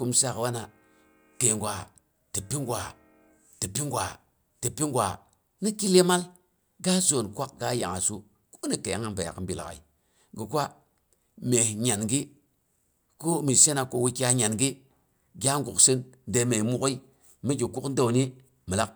kamsaak wana kəigwa ti pigwa ti pigwa ti pigwa mi ti dyangngas ga zoon kwak ga yangngasu, koni kəiyong bidəlaak bilagai gi kwa myes nyangi ko mi shena ko waayai nyangi, gyaa guksin de məi muk'oi, mi gi kuk dəuni min lak